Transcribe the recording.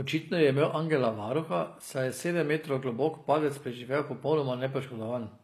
Očitno je imel angela varuha, saj je sedem metrov globok padec preživel popolnoma nepoškodovan.